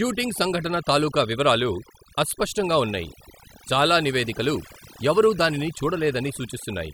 Shooting సంఘటన తాలుకా వివరాలు అస్పష్టంగా ఉన్నాయి, చాలా నివేదికలు ఎవరూ దానిని చూడలేదని సూచిస్తున్నాయి.